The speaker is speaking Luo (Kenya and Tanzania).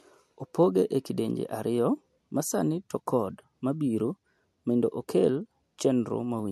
opoge e kidienje ariyo, masani to kod mabiro mindo okel chenro